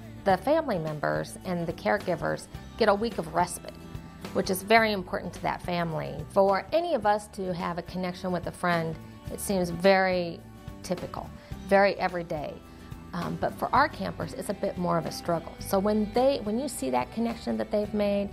the family members and the caregivers get a week of respite, which is very important to that family. For any of us to have a connection with a friend, it seems very typical, very everyday. Um, but for our campers, it's a bit more of a struggle. So when they, when you see that connection that they've made,